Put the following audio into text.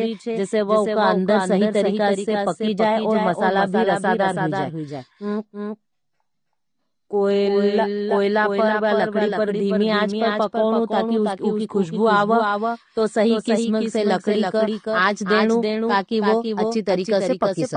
छ जीसे वू उका अंदर सही तरीका से पकी जाए और मसादार हुई जाएं। कोईला कोइला पर या लकड़ी पर धीमी आज पर पकोनू ताकि उकी खुश्बू आवह तो सही किस्म से लकड़ी का आंच देणू ताकि वो अच्छी तरीका से